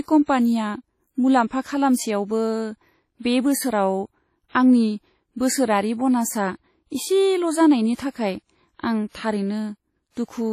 कम्पानिया मुलाम्फा खालामसेयावबो, बे बोसोराव आंनि बोसोरारि ब'नासआ इसेल' जानायनि थाखाय आं थारैनो दुखु